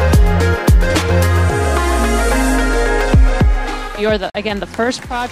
You're, the, again, the first project